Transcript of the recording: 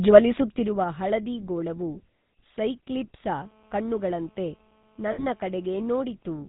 ಜ್ವಲಿಸುತ್ತಿರುವ ಹಳದಿ ಗೋಳವು ಸೈಕ್ಲೀಪ್ಸ ಕಣ್ಣುಗಳಂತೆ ನನ್ನ ಕಡೆಗೆ ನೋಡಿತು